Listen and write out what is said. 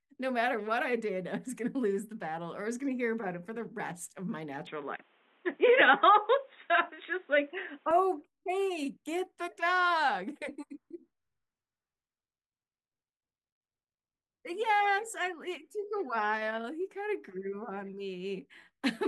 No matter what I did, I was going to lose the battle or I was going to hear about it for the rest of my natural life. You know? So I was just like, okay, get the dog. Yes, I, it took a while. He kind of grew on me,